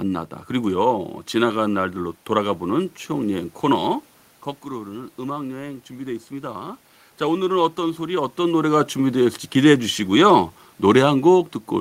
만나다. 그리고요, 지나간 날들로 돌아가보는 추억여행 코너, 거꾸로 흐르는 음악여행 준비되어 있습니다. 자, 오늘은 어떤 소리, 어떤 노래가 준비되어 있을지 기대해 주시고요. 노래 한 곡 듣고